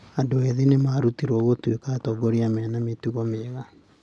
Andũ ethĩ nĩ maarutĩrwo gũtuĩka atongoria mena mĩtugo mĩega.